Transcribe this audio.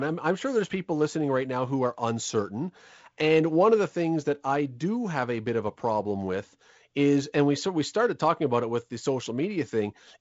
I'm, I'm sure there's people listening right now who are uncertain and one of the things that i do have a bit of a problem with is and we so we started talking about it with the social media thing